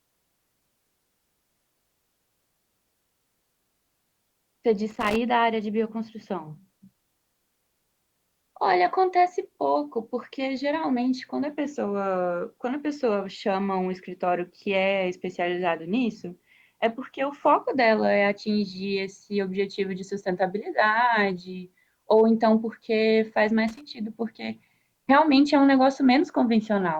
Você de sair da área de bioconstrução. Olha, acontece pouco, porque geralmente quando a pessoa, quando a pessoa chama um escritório que é especializado nisso, é porque o foco dela é atingir esse objetivo de sustentabilidade, ou então porque faz mais sentido, porque realmente é um negócio menos convencional,